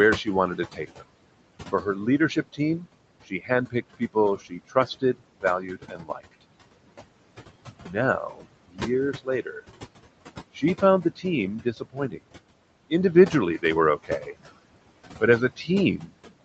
where she wanted to take them. For her leadership team, she handpicked people she trusted, valued, and liked. Now, years later, she found the team disappointing. Individually, they were okay, but as a team, she